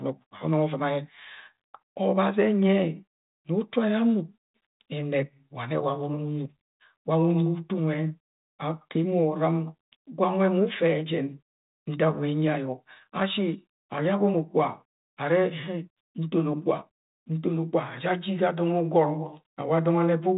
anug unọng uv̵ina yẹ. Ọbazi enyi ne̱ utu ayọ anug ẹnẹb wa nẹ ma wawọ unọng unẹb wawọ unugo utu nwẹ ma akam ur̵im. Fwang nwẹ mu ufẹ yẹ jẹn ga ntak wa enyi ayọ. Ashi aja agọmọ ukpuga, are Ntoni Ukpuga, ntoni Ukpuga aja aji ga dọng ugọn. Dọng ugọn. Awa do̱ng ane̱ba